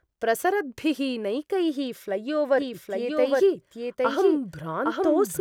प्रसरद्भिः नैकैः ऴ्लैओवर् इत्येतैः अहं भ्रान्तोस्मि।